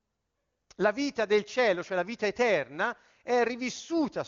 la vita del cielo, cioè la vita eterna, è rivissuta